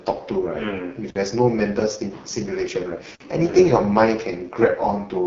talk to right there's no mental sim~ simulation right anything your mind can grab onto